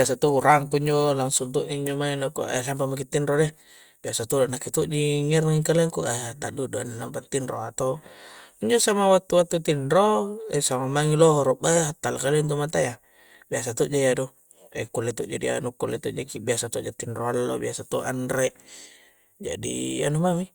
biasa to' urangku injo langsung to' injo mae nakua lampa maki tinro deh biasa to' nakke to' ji ngerangi kaleng ku takduddu a inni lampa a tinro atau injo samang wattu-wattu tinro samang maingi lohoro beh hattala kalia intu matayya biasa to'ja iya do kulle to' ji di anu, kulle to' jaki biasa to' ja tinro allo, biasa to' anre jadi anu mami